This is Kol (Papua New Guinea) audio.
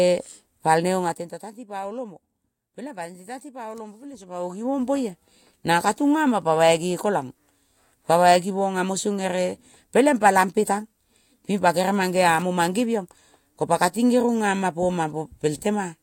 palne ong-a-tente tang ti pa olomo. Peleng pa tenta ti pa olomo peleng song pamo givong bai-a. Naka ka tungama pa bai gekolang pa bai givong amo song ere. Peleng palampe tang ping pa gere mangeamo mangeviong ko pa kating gi runga ma po mampo pel tema.